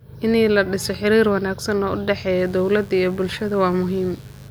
In la dhiso xiriir wanaagsan oo u dhexeeya dowladda iyo bulshada waa muhiim.